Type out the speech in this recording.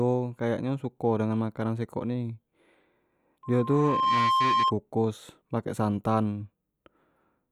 mudo kayak nyo suko dengan makanan sekok ni, dio tu nasi di kukus pake santan